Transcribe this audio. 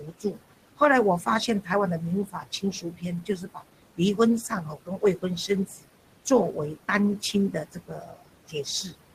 无助。后来我发现台湾的民法亲属篇就是把离婚丧偶跟未婚生子作为单亲的这个解释。